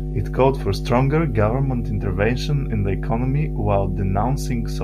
It called for stronger government intervention in the economy, while denouncing